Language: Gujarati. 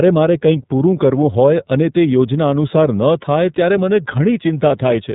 મારે કંઈક પૂરું કરવું હોય અને તે યોજના અનુસાર ન થાય, ત્યારે મને ઘણી ચિંતા થાય છે.